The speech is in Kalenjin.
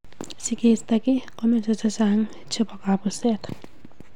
Sikeisto kii komeche chechang cehbo kabuset.